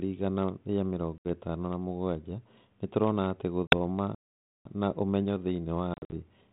igana rĩa mĩrongo ĩtano na mũgwanja, nĩ tũrona atĩ gũthoma na ũmenyo thĩinĩ wa thĩ